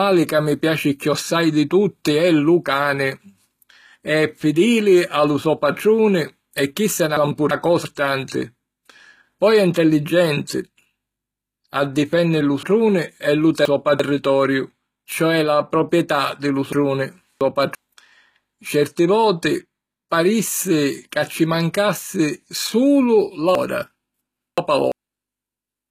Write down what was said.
ca mi piaci chiossai di tutti è lu cani. E' fidili a lu so patruni e chissa è na cosa mpurtanti. Poi, è intelligenti. Addifenni lu so patruni e lu territoriu, cioè la propietà di lu so patruni. Certi voti parissi ca ci mancassi sulu la palora!